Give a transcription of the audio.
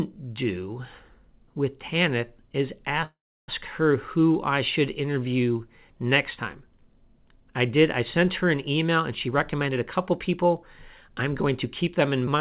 do with Tanith is ask her who I should interview next time. I did. I sent her an email and she recommended a couple people. I'm going to keep them in